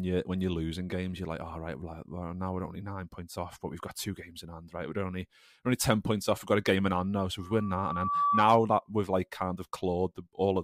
you when you're losing games, you're like, all oh, right, well, now we're only nine points off, but we've got two games in hand, right? We're only we're only ten points off. We've got a game in hand now, so we've won that, and then now that we've like kind of clawed the, all of